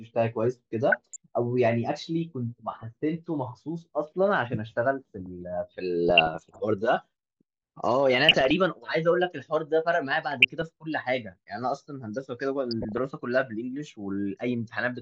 بتاعي كويس وكده او يعني اكشلي كنت محسنته مخصوص اصلا عشان اشتغل في ال في ال في الحوار ده اه يعني انا تقريبا عايز اقول لك الحوار ده فرق معايا بعد كده في كل حاجه يعني انا اصلا هندسه وكده الدراسه كلها بالانجلش واي امتحانات